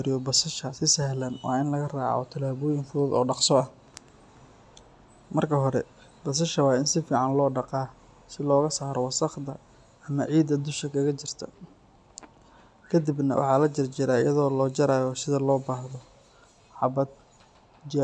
basasha si sahlan waa in la raaco tallaabooyin fudud oo dhaqso ah. Marka hore, basasha waa in si fiican loo dhaqaa si looga saaro wasakhda ama ciidda dusha kaga jirta. Kadibna, waxaa la jarjaraa iyadoo loo jarayo sida loo baahdo – xabad,